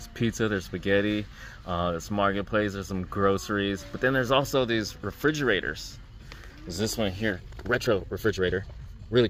pizza, there's spaghetti, uh, this marketplace, there's some groceries. But then there's also these refrigerators. There's this one here, retro refrigerator. Really